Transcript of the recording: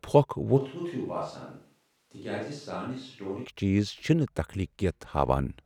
پھۄكھ ووتھمُت ہیوٗ باسان تكیازِ سانہِ سٹورٕكۍ چیز چھنہٕ تخلیقیت ہاوان ۔